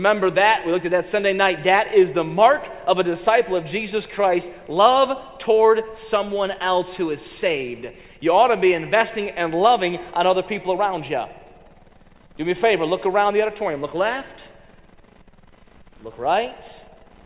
Remember that? We looked at that Sunday night. That is the mark of a disciple of Jesus Christ love toward someone else who is saved. You ought to be investing and loving on other people around you. Do me a favor look around the auditorium. Look left, look right.